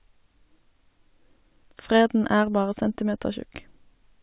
Freden er bare centimetertjukk.